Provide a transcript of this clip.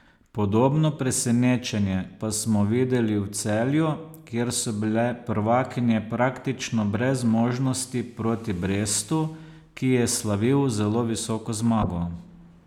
Podobno presenečenje pa smo videli v Celju, kjer so bile prvakinje praktično brez možnosti proti Brestu, ki je slavil zelo visoko zmago.